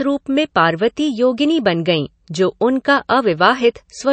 रूप में पार्वती योगिनी बन गईं, जो उनका अविवाहित